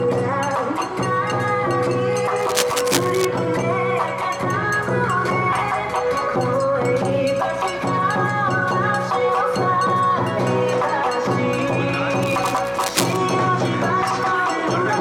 down.